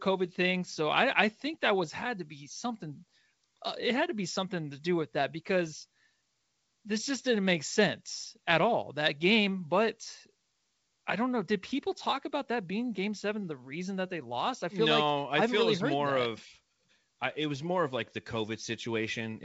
COVID thing, so I, I think that was had to be something. Uh, it had to be something to do with that because this just didn't make sense at all that game but I don't know. Did people talk about that being Game Seven the reason that they lost? I feel no, like I, I feel really it was more that. of I, it was more of like the COVID situation.